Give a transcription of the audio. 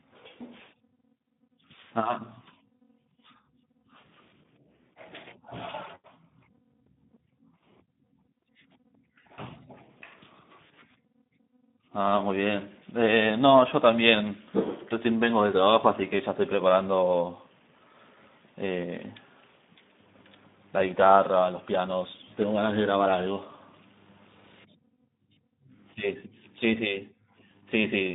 Ah, muy bien. Eh, no, yo también recién vengo de trabajo, así que ya estoy preparando eh, la guitarra, los pianos. Tengo ganas de grabar algo. Sí, sí, sí. Sí, sí.